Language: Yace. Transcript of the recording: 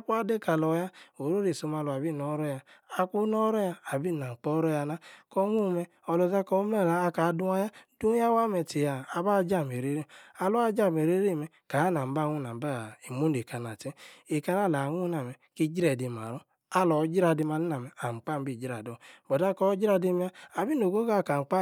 akuan dei kalor-yah. oro-ri iso'm alvan bi-noror-yah. akun. noror-yah. abi-na'm-kpah-oro-yah-nah. kor-hnun-meh. oloȝa kor-mle-la akah-dun-ayah. dun-yah-waah meh tchī-yaah. abah-jia-meī-reī-rim. alvan-jīa-meī-rei-rim meh. kana-na'm-ba-hnun na'm-baaah e-muneika-nah-ah-tche?eikena-ala-hnun inameh. ki-jredi-marror. alor-jradim aleina-meh. ahm-kpah bī-jrador. but akor-jradim-yah. abi-no-go-go akam-kpah